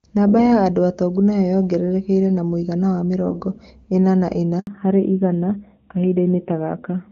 Namba ya andũ atongu nayo yongererekirĩ na mũĩgana wa mĩrongo ĩna na ĩna harĩ igana kahindaini ta gaka